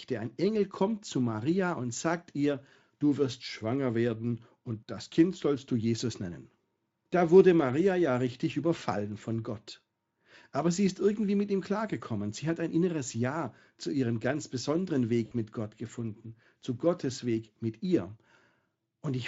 Ein Engel kommt zu Maria und sagt ihr, du wirst schwanger werden und das Kind sollst du Jesus nennen. Da wurde Maria ja richtig überfallen von Gott. Aber sie ist irgendwie mit ihm klargekommen. Sie hat ein inneres Ja zu ihrem ganz besonderen Weg mit Gott gefunden, zu Gottes Weg mit ihr. Und ich